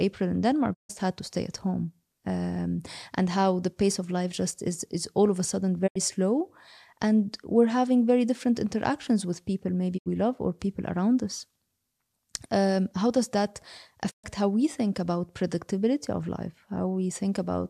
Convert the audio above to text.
april in denmark just had to stay at home um, and how the pace of life just is is all of a sudden very slow and we're having very different interactions with people maybe we love or people around us um, how does that affect how we think about predictability of life how we think about